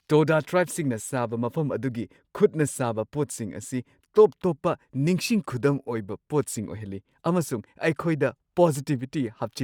ꯇꯣꯗꯥ ꯇ꯭ꯔꯥꯏꯕꯁꯤꯡꯅ ꯁꯥꯕ ꯃꯐꯝ ꯑꯗꯨꯒꯤ ꯈꯨꯠꯅ ꯁꯥꯕ ꯄꯣꯠꯁꯤꯡ ꯑꯁꯤ ꯇꯣꯞ-ꯇꯣꯞꯄ ꯅꯤꯡꯁꯤꯡ ꯈꯨꯗꯝ ꯑꯣꯏꯕ ꯄꯣꯠꯁꯤꯡ ꯑꯣꯏꯍꯜꯂꯤ ꯑꯃꯁꯨꯡ ꯑꯩꯈꯣꯏꯗ ꯄꯣꯖꯤꯇꯤꯕꯤꯇꯤ ꯍꯥꯞꯆꯤꯜꯂꯤ꯫